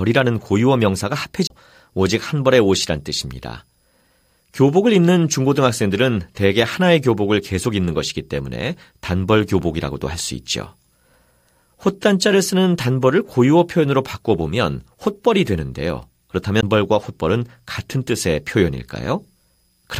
벌이라는 고유어 명사가 합해진 오직 한 벌의 옷이란 뜻입니다. 교복을 입는 중고등학생들은 대개 하나의 교복을 계속 입는 것이기 때문에 단벌 교복이라고도 할 수 있죠. 헛단자를 쓰는 단벌을 고유어 표현으로 바꿔보면 헛벌이 되는데요. 그렇다면 단벌과 호벌은 같은 뜻의 표현일까요?